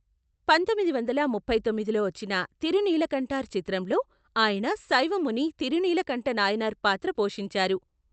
పంతొమ్మిది వందల ముప్పై తొమ్మిదిలో వచ్చిన తిరునీలకంఠార్ చిత్రంలో ఆయన శైవ ముని తిరునీలకంఠ నాయనార్ పాత్ర పోషించారు.